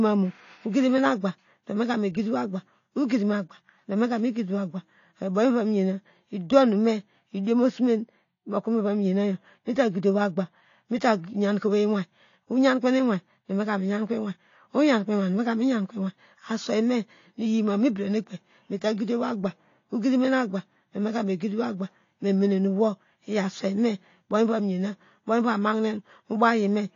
mita godiowei agbu mita yanke owei iwai oyankomo no iwai do meka meyakowo iwai asweime no iyimamo mibedenikaoei meta gidiomei agba ogidime nu agba domu ka megidiwo agba me mene nowo iyoasweime.